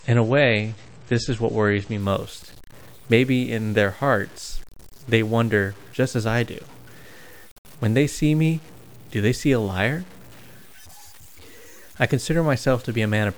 In a way, this is what worries me most. Maybe in their hearts, they wonder, just as I do, when they see me, do they see a liar? I consider myself to be a man of